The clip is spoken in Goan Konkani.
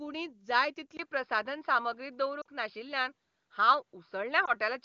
कुडींत जाय तितली प्रसाधन सामग्री दवरूंक नाशिल्ल्यान हांव उसळ्ळें होटॅलाचेर.